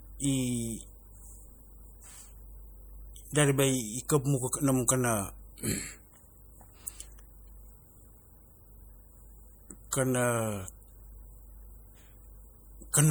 i, dari ba i kap muka nam kana, kana, kana,